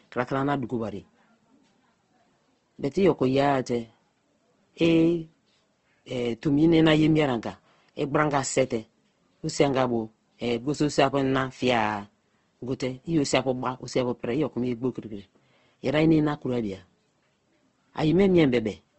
krakrama ani a dumo ko ma ri ye but i oko ye-a te i tomi ina ye mie anga i gbra-anga sei te osi anga bo because o siabu-ni na fie-a go te io-siabu ba o siapu pri; i okome ye gboi kri yeri ai ne ina kroa bia; iye me miem be be